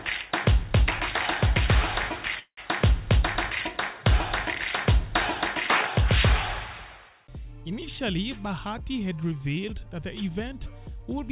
Initially, Bahati had revealed that the event would